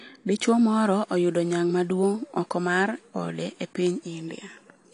Dichuo moro oyudo nyang' maduong' oko mar ode e piny India